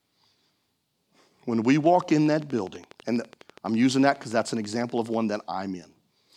when we walk in that building, and I'm using that because that's an example of one that I'm in,